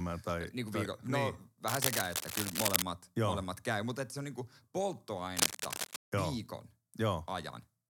syömään? Tai, niin kuin viikon, tai, niin. no niin. vähän sekä, että kyllä molemmat, molemmat käy, mutta että se on niin kuin polttoainetta Joo. viikon Joo. ajan.